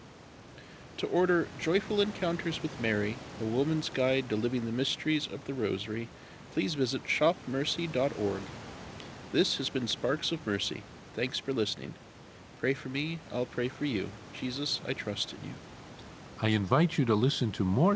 To order Joyful Encounters with Mary, a woman's guide to living the mysteries of the Rosary, please visit shopmercy.org. This has been Sparks of Mercy. Thanks for listening. Pray for me, I'll pray for you. Jesus, I trust in you. I invite you to listen to more